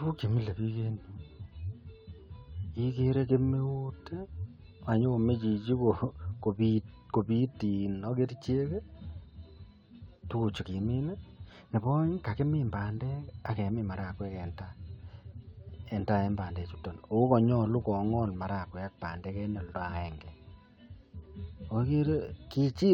Tuguk cheimilebik en ireyu igere ko keemeut akoyome Chichi kobit agerchek tuguk chikimin Nebo aeng kokakimin bandek akemin marakwek en ta en bandek chuton ako manyalu kongol marakwek ak bandek en olda agenge agere kokichik